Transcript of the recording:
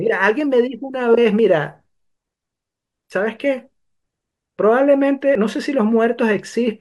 Mira, alguien me dijo una vez, mira, ¿sabes qué? Probablemente, no sé si los muertos existen,